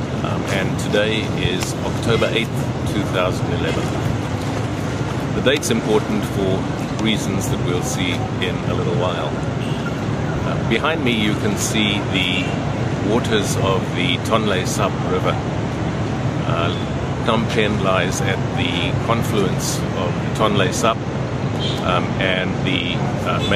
um, and today is October 8th, 2011. The date's important for reasons that we'll see in a little while. Uh, behind me you can see the waters of the Tonle Sap River. Uh, Phnom Penh lies at the confluence of the Tonle Sap um, and the uh,